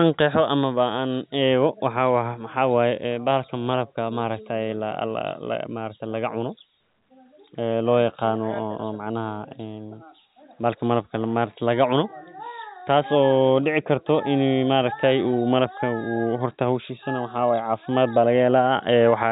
ka qeexo ama baan eego waxa waa waxa waaye baalka malaab maareyta ay la la la maareyta laga cuno ee loo yaqaano oo macna ah in malaab malabka maalinta laga cuno. Taasoo dhici karto in maareyta ay uu malaabka uu hortahoodu shiisan waxa waaya caafimaad bala yela ee waxaa